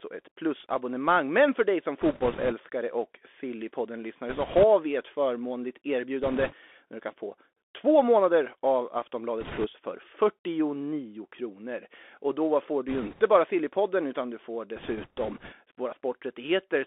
ett plusabonnemang. Men för dig som fotbollsälskare och Sillypodden-lyssnare så har vi ett förmånligt erbjudande när du kan få Två månader av Aftonbladet Plus för 49 kronor. Och då får du ju inte bara Sillypodden utan du får dessutom våra sporträttigheter